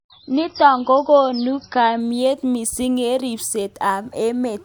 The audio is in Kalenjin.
Nitok kokonu kaimet mising eng ribset ab emet.